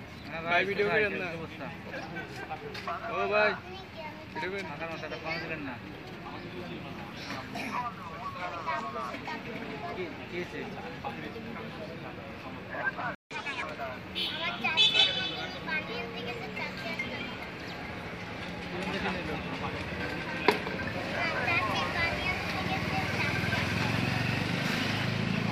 ভাই ভিডিও করেন না ও ভাই ভিডিও মাথাটা কম দিলেন না পানি